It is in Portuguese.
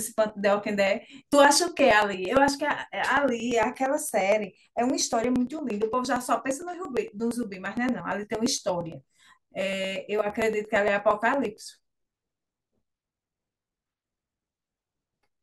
participantes do The Walking Dead. Tu acha o que ali? Eu acho que a- é, ali, aquela série, é uma história muito linda. O povo já só pensa no zumbi, no zumbi, mas não é não. Ali tem uma história. É, eu acredito que ela é Apocalipse.